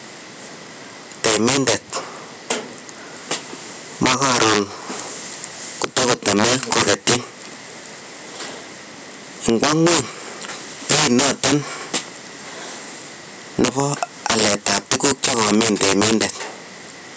temindet mokoron kotokoteme kogetyin. Ngwo ng'weny beit noton nebo alet ab tuguk che komin temindet